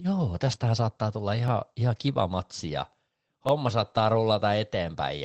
joo, tästähän saattaa tulla ihan, ihan kiva matsi ja homma saattaa rullata eteenpäin